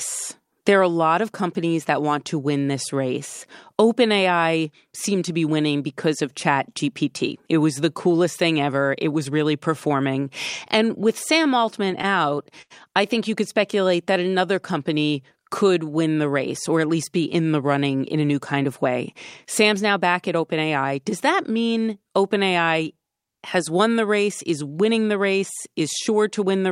race. There are a lot of companies that want to win this race. OpenAI seemed to be winning because of ChatGPT. It was the coolest thing ever. It was really performing. And with Sam Altman out, I think you could speculate that another company could win the race or at least be in the running in a new kind of way. Sam's now back at OpenAI. Does that mean OpenAI has won the race, is winning the race, is sure to win the